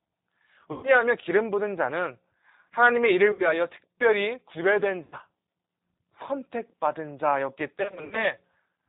왜냐하면 기름 부은 자는 하나님의 일을 위하여 특별히 구별된 자, 선택받은 자였기 때문에